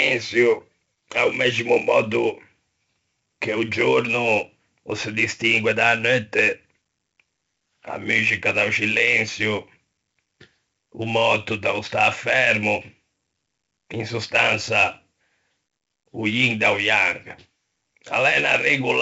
scilensio, a-o mæximo mòddo che o giorno o se distingue da-a neutte, a muxica da-o scilençio, o möto da-o stâ fermo, in sostansa, o yin da-o yang, e a l'é unna regola